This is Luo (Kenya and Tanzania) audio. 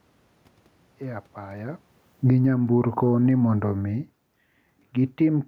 e apaya gi nyamburko ni mondo mi gitim